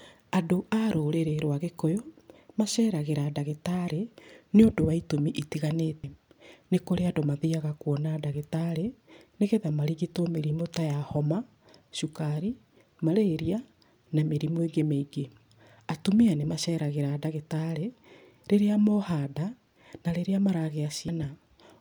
Andũ a rũrĩrĩ rwa gikũyũ, maceragĩra ndagĩtarĩ nĩ ũndũ wa itũmi itiganĩte. Nĩ kũrĩ andũ mathiaga kuona ndagĩtarĩ nĩgetha marigitwo mĩrimu ta ya homa, cukari, marĩria na mĩrimu ĩngĩ mĩingĩ. Atumia nĩ maceragĩra ndagĩtarĩ, rĩrĩa moha nda na rĩrĩa maragĩa ciana.